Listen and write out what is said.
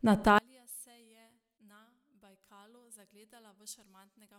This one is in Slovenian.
Natalija se je na Bajkalu zagledala v šarmantnega